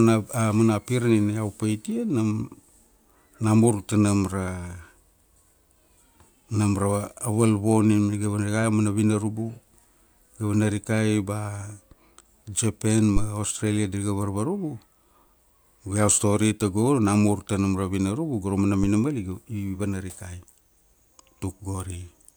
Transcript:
mana, a mana pir nina iau paitia nam, namur tanam ra, nam ra Wolrd war nina iga vanarikai. Aumana vinarubu, iga vanarikai ba Japan ma Australia dir ga varvarubu, go iau story tago namur tanam ra vina rubu, go ra mana minamal iga, i vana rikai.